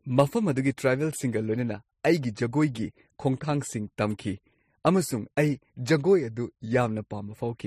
ꯃꯐꯝ ꯑꯗꯨꯒꯤ ꯇ꯭ꯔꯥꯏꯕꯦꯜꯁꯤꯡꯒ ꯂꯣꯏꯅꯅ ꯑꯩꯒꯤ ꯖꯒꯣꯏꯒꯤ ꯈꯣꯡꯊꯥꯡꯁꯤꯡ ꯇꯝꯈꯤ ꯑꯃꯁꯨꯡ ꯑꯩ ꯖꯒꯣꯏ ꯑꯗꯨ ꯌꯥꯝꯅ ꯄꯥꯝꯕ ꯐꯥꯎꯈꯤ꯫